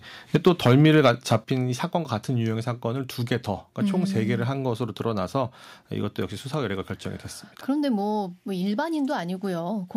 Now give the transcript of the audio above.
또 덜미를 잡힌 이 사건과 같은 유형의 사건을 두 개 더, 그러니까 총세 음. 개를 한 것으로 드러나서 이것도 역시 수사 의뢰가 결정이 됐습니다. 그런데 뭐, 뭐 일반인도 아니고요.